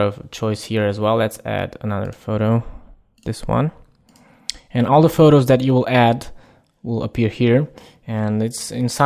of choice here as well. Let's add another photo, this one. And all the photos that you will add will appear here. And it's in